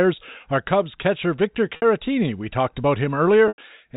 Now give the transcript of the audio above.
are Cubs catcher Victor Caratini. We talked about him earlier,